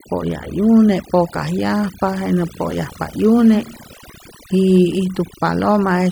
po'yaj 'yune, pokajyajpa, jenä po'yajpa 'yune y ijtu paloma